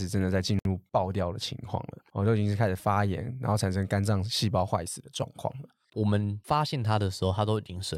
始真的在进入爆掉的情况了。哦，就已经是开始发炎，然后产生肝脏细胞坏死的状况了。我们发现他的时候，他都已经生